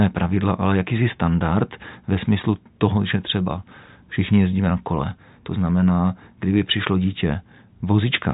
ne pravidla, ale jakýsi standard ve smyslu toho, že třeba všichni jezdíme na kole. To znamená, kdyby přišlo dítě vozičkář,